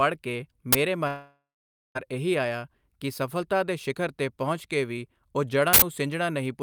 ਪੜ੍ਹ ਕੇ ਮੇਰੇ ਮਨ ਇਹੀ ਆਇਆ ਕਿ ਸਫ਼ਲਤਾ ਦੇ ਸ਼ਿਖ਼ਰ ਤੇ ਪਹੁੰਚ ਕੇ ਵੀ ਉਹ ਜੜ੍ਹਾਂ ਨੂੰ ਸਿੰਜਣਾ ਨਹੀਂ